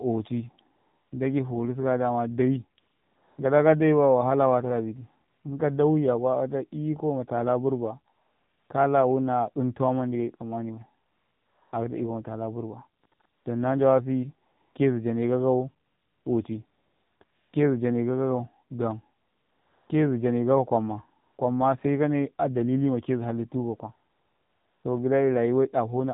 oci nɗage forusu kaya dama dawi kada kaɗawebaya wahala wata kabiti inka dawuyya kuwa akata ikoma tala burba kala wuna wunawadi manɗi kayu tsammanibai akata iko matala burba don na njawasi kezi jane ka kau oci kezi jane kakau gam kezi jane kakau kwamma kwamma sai kanai adalilima kezi halituka kwam saboka gidai rayuwai ɗafona